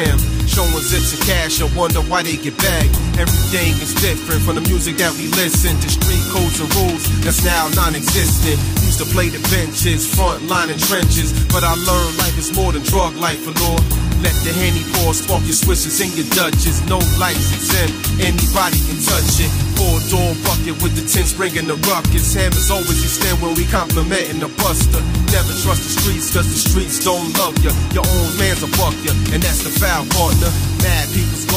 gram. Showing zips and cash, I wonder why they get bagged. Everything is different from the music that we listen to. Street codes and rules that's now non existent. Used to play the benches, front line and trenches. But I learned life is more than drug life, Lord let the handy pour, spark your swishes and your Dutchess. No lights exempt, anybody can touch it. Four door bucket with the tin spring and the ruckus. Hammers always extend when we complimenting the buster. Never trust the streets, cause the streets don't love ya. Your own man's a buck ya, and that's the foul partner. Mad people's